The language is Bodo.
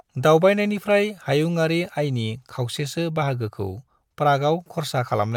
दावबायनायनिफ्राय हायुंआरि आयनि खावसेसो बाहागोखौ प्रागआव खरसा खालामनाय